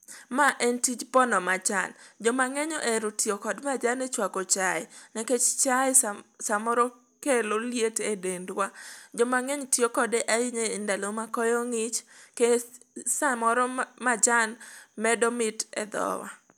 Ma en tij pono majan. Jomang'eny ohero tiyo kod majan e chwako chae. Nikech chae samoro kelo liet e dendwa. Jomang'eny tiyo kode ahinya e ndalo ma koyo ng'ich, kech samoro majan medo mit e dhowa.